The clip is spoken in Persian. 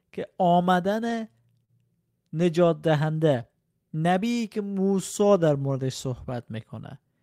که آمدن نجات دهنده نبی که موسی در موردش صحبت میکنه